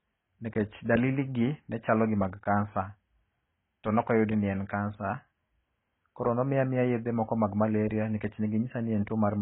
nikech dalili gi nechalo gi mag kansa. To nok oyud ni en kansa. Koro nomiya miya yedhe moko mag malaria nikech neginyisa ni en tuo mar